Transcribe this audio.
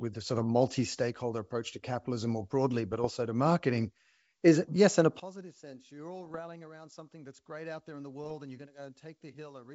with the sort of multi-stakeholder approach to capitalism more broadly, but also to marketing, is yes, in a positive sense, you're all rallying around something that's great out there in the world, and you're going to go and take the hill and